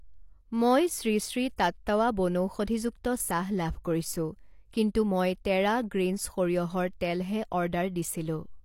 মই শ্ৰী শ্ৰী টাট্টাৱা বনৌষধিযুক্ত চাহ লাভ কৰিছোঁ, কিন্তু মই টেৰা গ্ৰীণছ সৰিয়হৰ তেল হে অৰ্ডাৰ দিছিলোঁ।